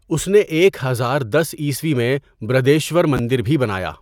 اس نے ایک ہزار دس عیسوی میں برہدیشور مندر بھی بنایا۔